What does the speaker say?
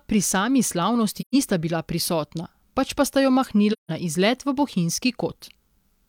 pri sami slavnosti nista bila prisotna, pač pa sta jo mahnila na izlet v bohinjski kot.